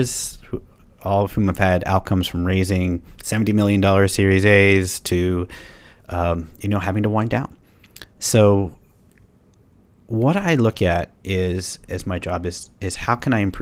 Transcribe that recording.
years, who, all of whom have had outcomes from raising $70 million Series A's to, um, you know, having to wind down. So what I look at is as my job is is how can I improve